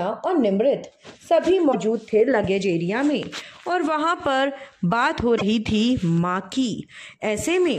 और निमृत सभी मौजूद थे लगेज एरिया में और वहाँ पर बात हो रही थी माँ की ऐसे में